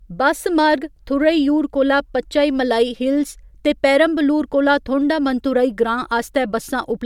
बस मार्ग, थुरैयूर कोला पचाईमलाई हिल्स ते पेरम्बलुर कोला थोंडामंथुरई ग्रां आस्तै बस्सां